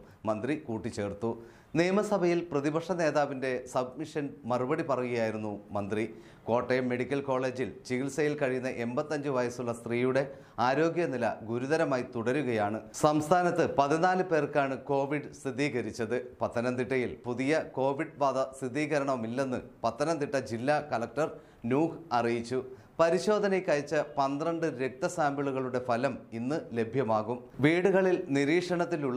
മന്ത്രി കൂട്ടിച്ചേർത്തു നിയമസഭയിൽ പ്രതിപക്ഷ നേതാവിൻ്റെ സബ്മിഷൻ മറുപടി പറയുകയായിരുന്നു മന്ത്രി കോട്ടയം മെഡിക്കൽ കോളേജിൽ ചികിത്സയിൽ കഴിയുന്ന എൺപത്തഞ്ച് വയസ്സുള്ള സ്ത്രീയുടെ ആരോഗ്യനില ഗുരുതരമായി തുടരുകയാണ് സംസ്ഥാനത്ത് പതിനാല് പേർക്കാണ് കോവിഡ് സ്ഥിരീകരിച്ചത് പത്തനംതിട്ടയിൽ പുതിയ കോവിഡ് ബാധ സ്ഥിരീകരണമില്ലെന്ന് പത്തനംതിട്ട ജില്ലാ കലക്ടർ നൂഹ് അറിയിച്ചു പരിശോധനയ്ക്ക് അയച്ച പന്ത്രണ്ട് രക്തസാമ്പിളുകളുടെ ഫലം ഇന്ന് ലഭ്യമാകും വീടുകളിൽ നിരീക്ഷണത്തിലുള്ളവർ